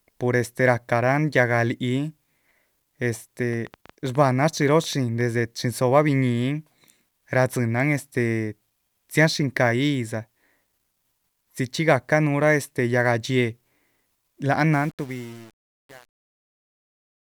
pur este rahcaran yáhga líhic, este shbáhanan shchxiróho shín desde chin dzóhobah biñíhin radzínan este dziáhan shinca´yih yíhdza dzichxí gahca núhurah ewte yáhga. dxiéhe lac han náhan tuhbi yáhga nin shchxin nuh